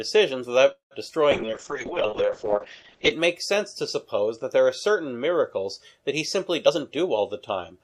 decisions without destroying their free will, therefore, it makes sense to suppose that there are certain miracles that He simply doesn't do all the time.